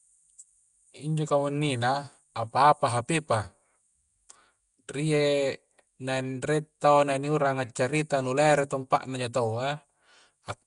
injo kammunina apa-apa hapepa rie nandre'taua na ni di urang accarita nu lere tampanna injo taua